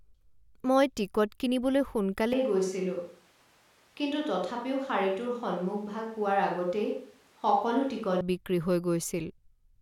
মই টিকট কিনিবলৈ সোনকালেই গৈছিলো কিন্তু তথাপিও শাৰীটোৰ সন্মুখভাগ পোৱাৰ আগতেই সকলো টিকট বিক্ৰী হৈ গৈছিল।